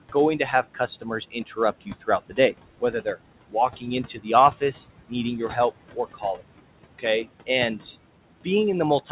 going to have customers interrupt you throughout the day, whether they're walking into the office, needing your help, or calling you. Okay. And being in the multi